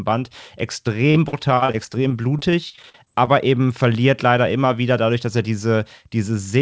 Band. Extrem brutal, extrem blutig aber eben verliert leider immer wieder dadurch, dass er diese, diese sehr,